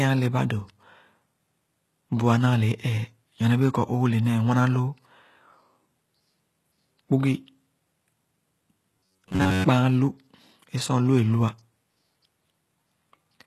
aa leba do, bu-a nāāle é ēē nyorne bēē ōōle nēē wanaloo Kpugi naa kpāān lu, é sor lu e lua.